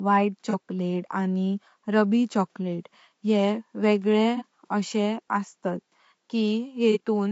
white chocolate, आणि ruby chocolate, ये वेगळे असे अस्तात की येतून